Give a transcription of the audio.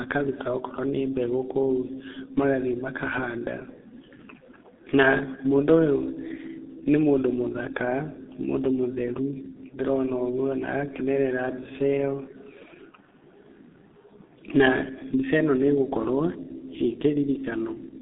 makaruta o korwo nĩ mbeu kũu magathiĩ makahanda. Na mũndũ ũyũ nĩ mũndũ mũthaka, nĩ mũndũ mũtheru ndĩrona ũguo, na agakenerera mbica ĩyo. Na mbica ĩno nĩ ĩgũkorwo ĩ kĩririkano